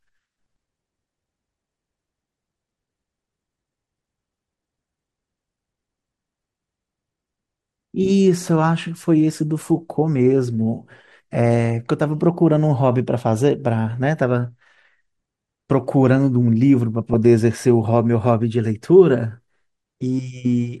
Isso, eu acho que foi esse do Foucault mesmo. É, que eu estava procurando um hobby para fazer, para, né? Tava procurando um livro para poder exercer o hobby, meu hobby de leitura. E